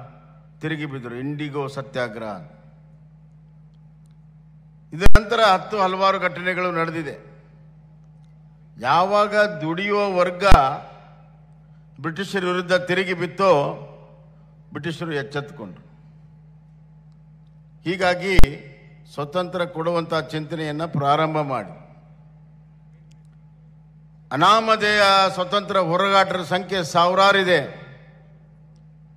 ತಿರುಗಿ ಬಿದ್ದರು ಇಂಡಿಗೋ ಸತ್ಯಾಗ್ರಹ ಇದು ನಂತರ ಹತ್ತು ಹಲವಾರು ಘಟನೆಗಳು ನಡೆದಿದೆ ಯಾವಾಗ ದುಡಿಯುವ ವರ್ಗ ಬ್ರಿಟಿಷರ ವಿರುದ್ಧ ತಿರುಗಿ ಬಿತ್ತೋ ಬ್ರಿಟಿಷರು ಎಚ್ಚೆತ್ತುಕೊಂಡ್ರು ಹೀಗಾಗಿ ಸ್ವತಂತ್ರ ಕೊಡುವಂಥ ಚಿಂತನೆಯನ್ನು ಪ್ರಾರಂಭ ಮಾಡಿ ಅನಾಮಧೇಯ ಸ್ವತಂತ್ರ ಹೊರಗಾಟರ ಸಂಖ್ಯೆ ಸಾವಿರಾರಿದೆ